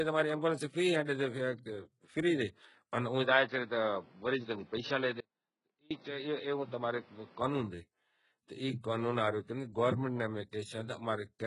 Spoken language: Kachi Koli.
چیاں زائے۔ ایمبولینس تو فری سے پر اوئیں مریض تھیں پیشا لئے ایوو تو قانون سے امیں گورنمینٹ ناں ایم